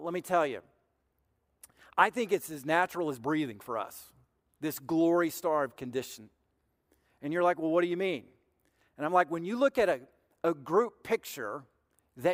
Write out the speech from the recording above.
let me tell you, I think it's as natural as breathing for us, this glory starved condition. And you're like, well, what do you mean? And I'm like, when you look at a, a group picture that